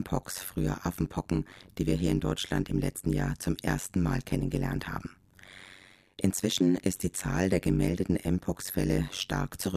Mpox, früher Affenpocken, die wir hier in Deutschland im letzten Jahr zum ersten Mal kennengelernt haben. Inzwischen ist die Zahl der gemeldeten Mpox-Fälle stark